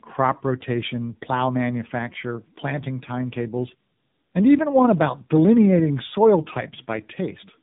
crop rotation, plow manufacture, planting timetables, and even one about delineating soil types by taste.